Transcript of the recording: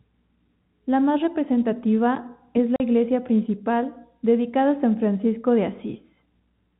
La más representativa es la iglesia principal dedicada a San Francisco de Asís.